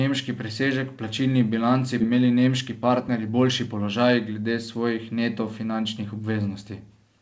nemški presežek v plačilni bilanci imeli nemški partnerji boljši položaj glede svojih neto finančnih obveznosti.